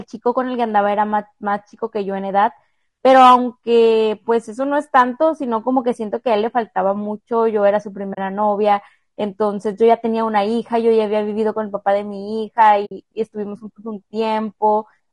chico con el que andaba era más, más chico que yo en edad, pero aunque pues eso no es tanto, sino como que siento que a él le faltaba mucho, yo era su primera novia, entonces yo ya tenía una hija, yo ya había vivido con el papá de mi hija y, y estuvimos juntos un tiempo